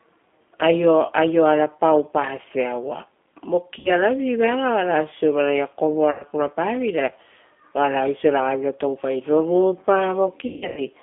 aioara paupasia. Vokiaravi varao oara siovaraia kovoaravi purapaveira oara oisio ragavira toupai, rovopa voki ari